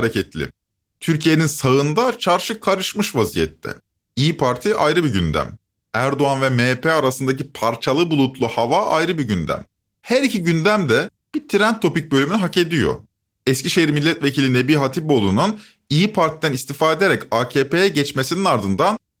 hareketli. Türkiye'nin sağında çarşı karışmış vaziyette. İyi Parti ayrı bir gündem. Erdoğan ve MHP arasındaki parçalı bulutlu hava ayrı bir gündem. Her iki gündem de bir trend topik bölümünü hak ediyor. Eskişehir Milletvekili Nebi Hatipoğlu'nun İyi Parti'den istifa ederek AKP'ye geçmesinin ardından